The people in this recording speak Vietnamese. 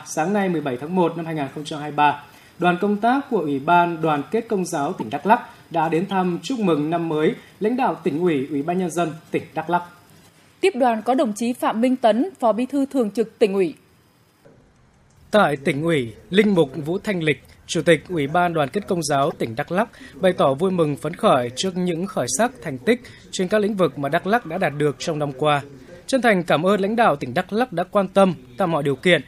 sáng nay 17 tháng 1 năm 2023, đoàn công tác của Ủy ban Đoàn kết Công giáo tỉnh Đắk Lắk đã đến thăm chúc mừng năm mới lãnh đạo tỉnh ủy, ủy ban nhân dân tỉnh Đắk Lắk. Tiếp đoàn có đồng chí Phạm Minh Tấn, Phó Bí thư Thường trực tỉnh ủy. Tại tỉnh ủy, Linh Mục Vũ Thanh Lịch, Chủ tịch Ủy ban Đoàn kết Công giáo tỉnh Đắk Lắk bày tỏ vui mừng phấn khởi trước những khởi sắc thành tích trên các lĩnh vực mà Đắk Lắk đã đạt được trong năm qua – Chân thành cảm ơn lãnh đạo tỉnh Đắk Lắc đã quan tâm, tạo mọi điều kiện